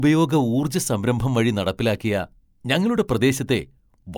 ഊർജ സംരംഭം വഴി നടപ്പിലാക്കിയ ഞങ്ങളുടെ പ്രദേശത്തെ